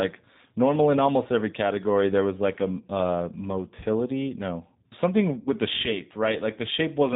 like normal in almost every category there was like a uh, motility no something with the shape right like the shape wasn't